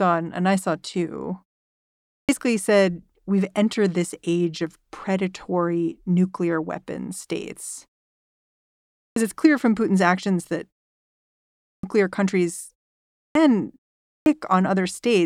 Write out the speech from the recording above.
saw and, and I saw too, that basically said we've entered this age of predatory nuclear weapon states. Because it's clear from Putin's actions that nuclear countries can pick on other states